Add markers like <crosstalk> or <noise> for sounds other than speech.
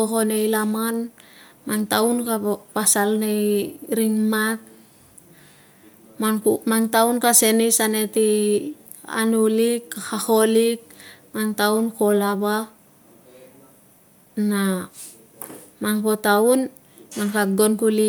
voko nei laman, mang taun ka vo pasal nei ring mat, man ku, mang taun ka, senis ane ti anu lik, ka ko lik, mang taun ko lava, na <noise> mang po taun man ka gon kuli